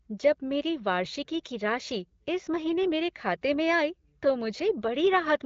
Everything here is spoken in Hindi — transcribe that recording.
जब मेरी वार्षिकी की राशि इस महीने मेरे खाते में आई तो मुझे बड़ी राहत